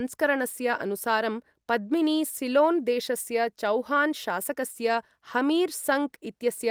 संस्करणस्य अनुसारं, पद्मिनी सिलोन् देशस्य चौहान शासकस्य हमीर् संक् इत्यस्य